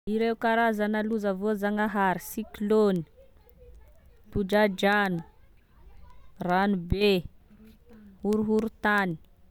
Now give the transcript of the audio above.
Ireo karazana loza voazagnahary cyclone, tondra-drano, ranobe, horohoro-tany